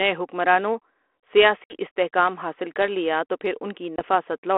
نئے حکمرانوں سیاسی استحکام حاصل کر لیا تو پھر ان کی نفاست